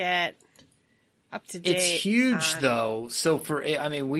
get up to date. It's huge on... though. So for I mean, we